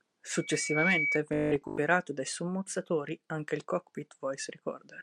Successivamente venne recuperato dai sommozzatori anche il Cockpit Voice Recorder.